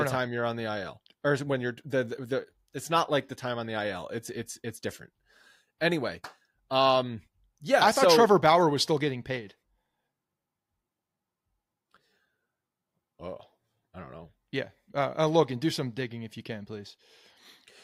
the know. time you're on the IL or when you're the, the, the it's not like the time on the IL. It's it's it's different. Anyway, um yeah, I thought so, Trevor Bauer was still getting paid. Oh, I don't know. Yeah uh, uh, Logan, do some digging if you can, please.